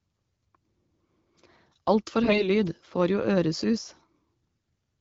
Altfor høy lyd - får jo øresus.